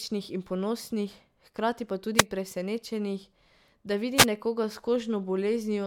in ponosnih, hkrati pa tudi presenečenih, da vidi nekoga s kožno boleznijo